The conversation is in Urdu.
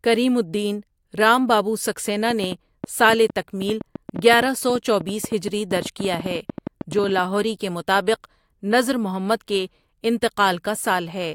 کریم الدین، رام بابو سکسینہ نے سالِ تکمیل گیارہ سو چوبیس ہجری درج کیا ہے جو لاہوری کے مطابق نذر محمد کے انتقال کا سال ہے ۔